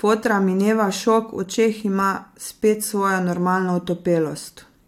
Fotra mineva šok, v očeh ima spet svojo normalno otopelost.